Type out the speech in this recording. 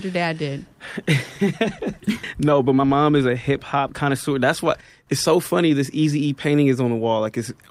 your dad did. no, but my mom is a hip hop connoisseur. That's why it's so funny. This Easy E painting is on the wall. Like it's